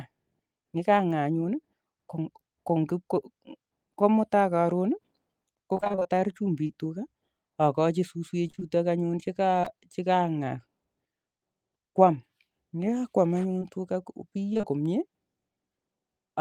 k anyun